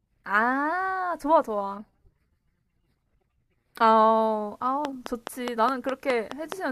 아, 좋아, 좋아. 아우, 아우, 좋지. 나는 그렇게 해주시면